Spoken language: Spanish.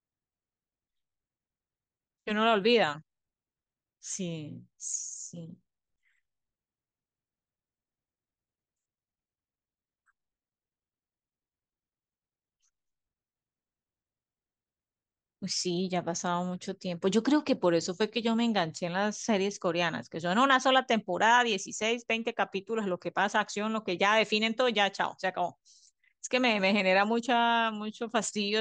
que uno la olvida. Sí, sí. Uy, Sí, ya ha pasado mucho tiempo. Yo creo que por eso fue que yo me enganché en las series coreanas, que son una sola temporada, 16, 20 capítulos, lo que pasa, acción, lo que ya definen todo, ya, chao, se acabó. Es que me, me genera mucha, mucho fastidio